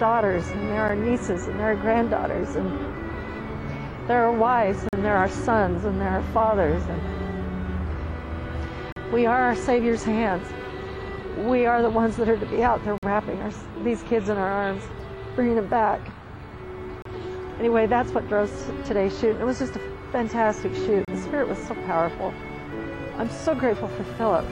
daughters, and they're our nieces, and they're our granddaughters, and they're our wives, and they're our sons, and they're our fathers. And we are our Savior's hands. We are the ones that are to be out there wrapping our, these kids in our arms, bringing them back. Anyway, that's what drove today's shoot. It was just a fantastic shoot. The spirit was so powerful. I'm so grateful for Philip.